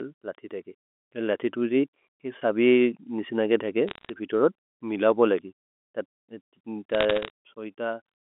लथे तघे। गल् लथे तु रि, हि सबि निसि नगे तघे, सि फितोरोत्, मिल बो लगि। तत् नित सोइत